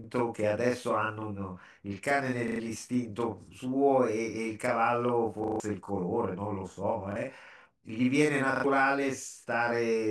che adesso hanno no, il cane nell'istinto suo e, e il cavallo forse il colore, non lo so, eh. Gli viene naturale stare